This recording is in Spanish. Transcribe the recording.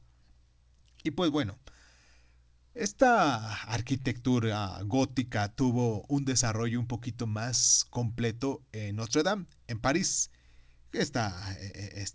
Y pues bueno, esta arquitectura gótica tuvo un desarrollo un poquito más completo en Notre Dame, en París. Esta, eh,